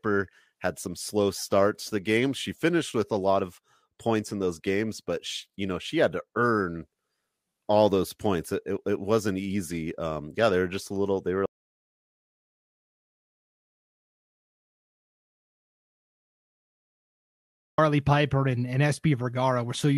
had some slow starts the game. She finished with a lot of points in those games, but she, you know she had to earn all those points. It, it, it wasn't easy. Um, yeah, they were just a little they were a Marley Piper and, and SB Vergara, were so